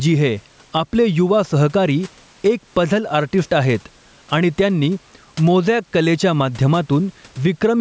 जीहे आपले युवा सहकारी, एक पझल आर्टिस्ट आहेत आणि त्यांनी मोज़ॅक कलेच्या माध्यमातून विक्रमी